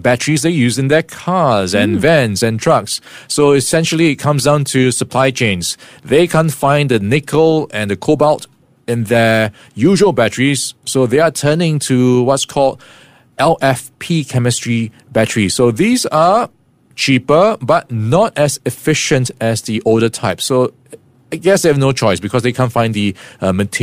batteries they use in their cars and mm. vans and trucks. So essentially, it comes down to supply chains. They can't find the nickel and the cobalt in their usual batteries, so they are turning to what's called LFP chemistry batteries. So these are cheaper but not as efficient as the older types. So I guess they have no choice because they can't find the uh, materials